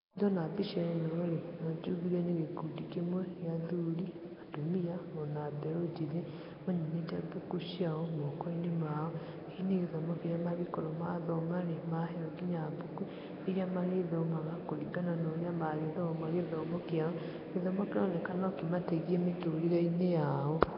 Ndona mbica ĩno rĩ, no njugire nĩ gĩkundi kĩmwe gĩa athuri, atumia, na ona mbeũ njĩthĩ. Manyitĩte mbuku ciao moko-inĩ mao. Hihi nĩ gĩthomo kĩrĩa mangĩkorwo mathoma, na maheeo nginya mbuku, irĩa marĩthomaga, kũringana na ũrĩa magĩthoma gĩthomo kĩao. Gĩthomo kĩroneka no kĩmateithie mĩtũrĩre-inĩ yao.